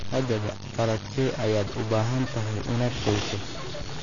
Haddaba qalabkee ayaad u baahan tahay inaad gooyso?